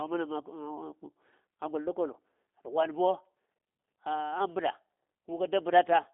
bana maku a gol da kolo ɗughwan buwo ah a mbəɗa guka da mbəɗa ta,